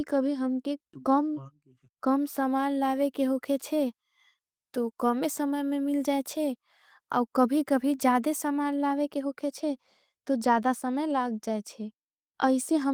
कभी हमके। कम समाल लावे के होगे चे तो कम समाल में मिल जायेच्छे। कभी कभी जादे समाल लावे के होगे चे तो जादा समाल लाग। जायेच्छे ऐसे